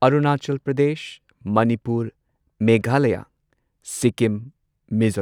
Arunachal Pradesh Manipur Meghalaya Sikkim